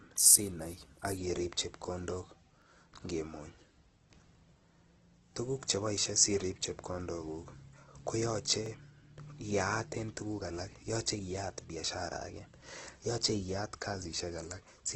sinai akirip chebkondok ngimuny, tuguk cheboishe sirib chebkondoguk koyoche iyaaten tuguk alak, yoche iyat biashara age, yoche iyat kasisiek alak